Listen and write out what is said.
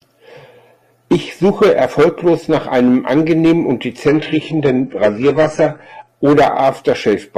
Ich suche erfolglos nach einem angenehm und dezent riechenden Rasierwasser oder After-Shave-Balsam.